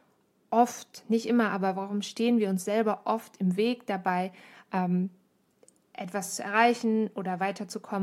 oft, nicht immer, aber warum stehen wir uns selber oft im Weg dabei, ähm, etwas zu erreichen oder weiterzukommen